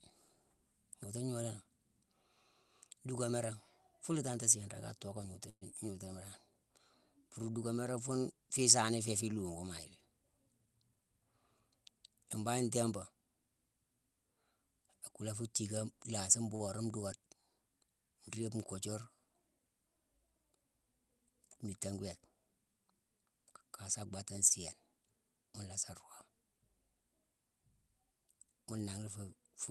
Gnoju gnoodoma: duckamérama: funa tanté siiré ka thooké gnooju-gnoojuma dan. Pur duckamérama fune fii saana iféé fuu ilungu maye. Ya mbhangh pan, a kulé fuu jickame, lhaasi mboore ndoode, nriibe nkujur nhiiti an gwéck. Kasa bhaaté nsééne. Ghuna asaa nroome. Ghune nanghna fu